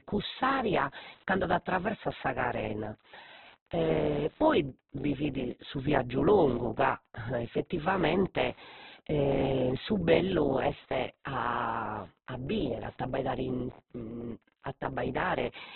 cuss'aria cando t'attraessat sa carena, e poi bi fit su viaggiu longu ca effettivamente e su bellu est a a bider a t'abbaidare in a t'abbaidare